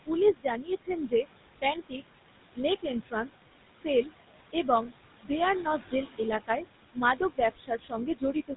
police জানিয়েছে যে প্যান্টিক লেক এন্ট্রান্স, সেল এবং বেয়ারনসডেল এলাকায় মাদক ব্যবসার সঙ্গে জড়িত